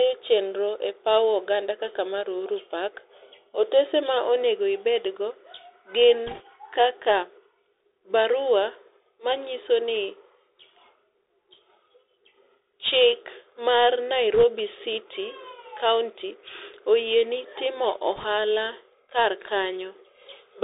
chenro e paw oganda kaka mar ohuru park otese ma onego ibedgio gin kaka barua manyiso ni chik mar Nairobi city county oyieni timo ohala kar kanyo.